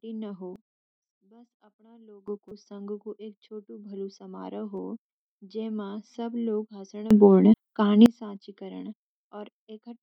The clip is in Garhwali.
न हो, बस अपणा लोगां क संग कू एक छोटू-भलू समारो हो, जजे मां सब लोग हँसण-बोलण, कहानी-सांची करण, और एकठा